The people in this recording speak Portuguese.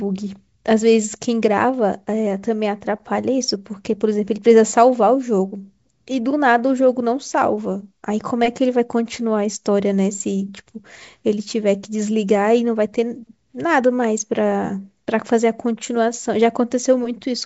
bug. Às vezes quem grava é, também atrapalha isso, porque, por exemplo, ele precisa salvar o jogo. E do nada o jogo não salva. Aí como é que ele vai continuar a história, né? Se, tipo, ele tiver que desligar e não vai ter nada mais pra, pra fazer a continuação. Já aconteceu muito isso